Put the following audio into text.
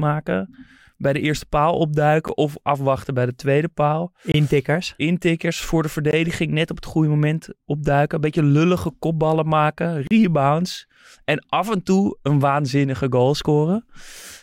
maken bij de eerste paal opduiken of afwachten bij de tweede paal. Intikkers. Intikkers voor de verdediging net op het goede moment opduiken. Een beetje lullige kopballen maken, rebounds. En af en toe een waanzinnige goal scoren.